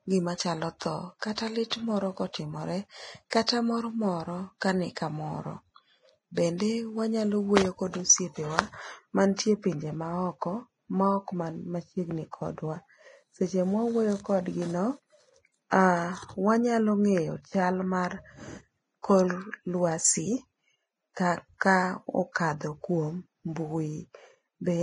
gima chalo tho kata lit moro kotimore kata mor moro kani kamoro ,bende wanyalo wuoyo kod osiepewa mantie e pinje maoko ma ok man machiegni kodwa, seche mwa wuoyo kodgi no wanyalo ng'eyo chal mar kor lwasi kaka okadho kuom mbui